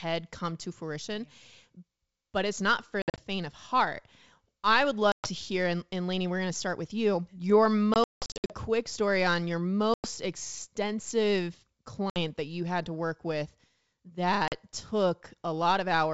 head come to fruition but it's not for the faint of heart i would love to hear and, and laney we're going to start with you your most a quick story on your most extensive client that you had to work with that took a lot of